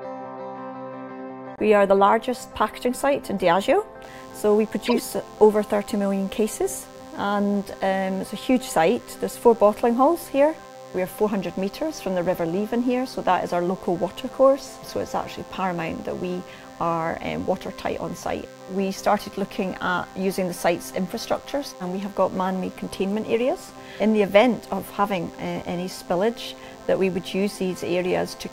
We are the largest packaging site in Diageo, so we produce over 30 million cases and um, it's a huge site. There's four bottling halls here. We are 400 metres from the River Leven here, so that is our local water course. So it's actually paramount that we are um, watertight on site. We started looking at using the site's infrastructures and we have got man-made containment areas. In the event of having uh, any spillage, that we would use these areas to